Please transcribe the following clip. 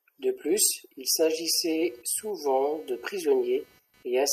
De plus, il s'agissait souvent de prisonniers et